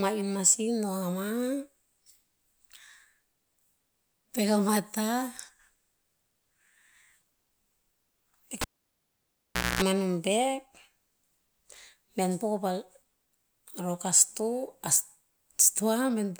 ma iun masin. Noma va peah ma tah. Pack komano bek, menpo pah lock a sto- stoa menpo